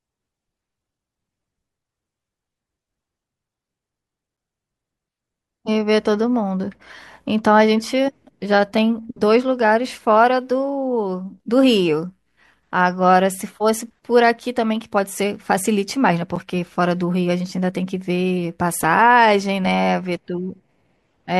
e ver todo mundo. Então a gente já tem dois lugares fora do, do Rio. Agora, se fosse por aqui também, que pode ser, facilite mais, né? Porque fora do Rio a gente ainda tem que ver passagem, né? Ver tudo.